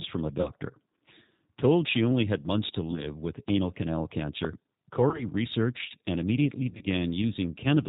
from a doctor. Told she only had months to live with anal canal cancer, Corrie researched and immediately began using cannabis